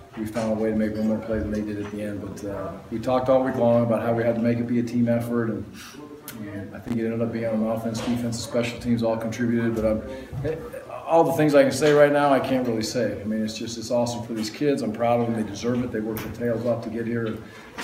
we found a way to make one more play than they did at the end. But uh, we talked all week long about how we had to make it be a team effort, and, and I think it ended up being on offense, defense, special teams all contributed. But I'm, all the things I can say right now, I can't really say. I mean, it's just, it's awesome for these kids. I'm proud of them. They deserve it. They worked their tails off to get here. It's